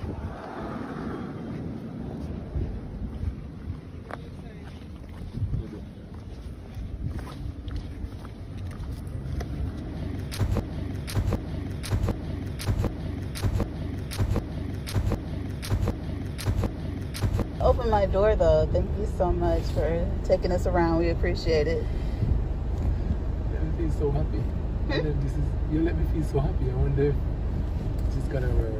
open my door though. Thank you so much for taking us around. We appreciate it. You feel so happy. Hmm? This is, you let me feel so happy. I wonder if it's just kind of rare.